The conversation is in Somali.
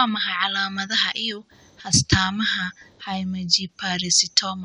Waa maxay calaamadaha iyo astaamaha Hemangiopericytoma?